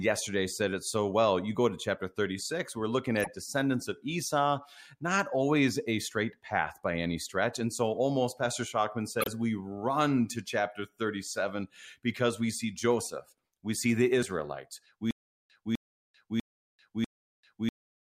yesterday said it so well. You go to chapter 36, we're looking at descendants of Esau, not always a straight path by any stretch. And so, almost Pastor Shockman says, we run to chapter 37 because we see Joseph we see the Israelites, we